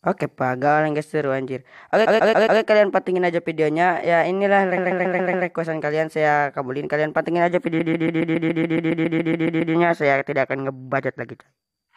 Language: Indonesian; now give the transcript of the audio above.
Oke pak, yang guys seru anjir Oke kalian patingin aja videonya Ya inilah requestan kalian saya kabulin Kalian patingin aja videonya Saya tidak akan ngebacot lagi